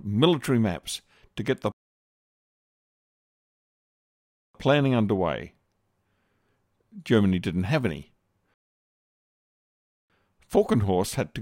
military maps to get the planning underway. Germany didn't have any. Falkenhorst had to